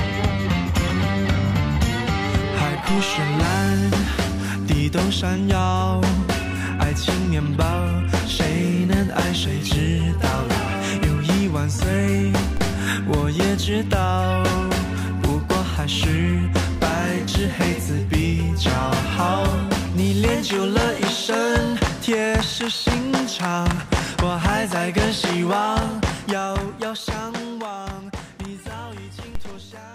都闪耀，爱情面包，谁能爱谁知道了。有谊万岁，我也知道，不过还是白纸黑字比较好。你练就了一身铁石心肠，我还在跟希望遥遥相。